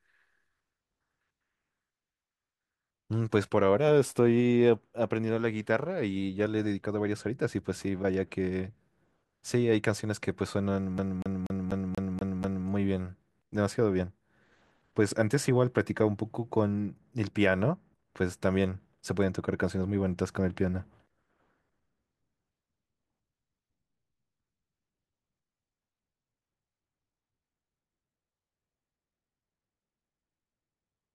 Mm, Pues por ahora estoy ap- aprendiendo la guitarra y ya le he dedicado varias horitas y pues sí, vaya que sí, hay canciones que pues suenan muy bien, demasiado bien. Pues antes igual practicaba un poco con el piano, pues también se pueden tocar canciones muy bonitas con el piano.